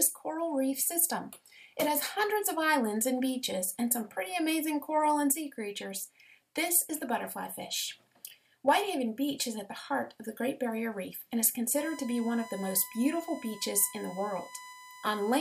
coral reef system. It has hundreds of islands and beaches and some pretty amazing coral and sea creatures. This is the butterfly fish. Whitehaven Beach is at the heart of the Great Barrier Reef and is considered to be one of the most beautiful beaches in the world. On